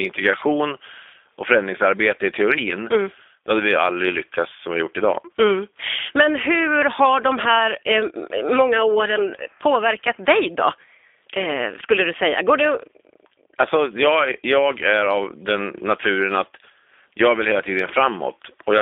integration och förändringsarbete i teorin, mm då hade vi aldrig lyckats som vi har gjort idag. Mm. Men hur har de här eh, många åren påverkat dig då? Eh, skulle du säga. Går det Alltså, jag, jag är av den naturen att jag vill hela tiden framåt och jag